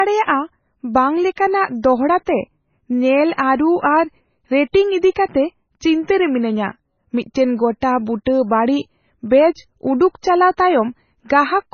ᱦᱩᱭᱫᱟᱲᱮᱭᱟᱜᱼᱟ ᱵᱟᱝ ᱞᱮᱠᱟᱱᱟᱜ ᱫᱚᱲᱦᱟ ᱛᱮ ᱧᱮᱞ ᱟᱹᱨᱩ ᱟᱨ ᱨᱮᱴᱤᱝ ᱤᱫᱤᱠᱟᱛᱮ ᱪᱤᱱᱛᱟᱹᱨᱮ ᱢᱤᱱᱟᱹᱧᱟ, ᱢᱤᱫᱴᱟᱝ ᱜᱚᱴᱟᱼᱵᱩᱴᱟᱹ ᱵᱟᱹᱲᱤᱡ ᱵᱮᱹᱪ ᱩᱰᱩᱠ ᱪᱟᱞᱟᱣ ᱛᱟᱭᱚᱢ ᱜᱟᱦᱟᱜ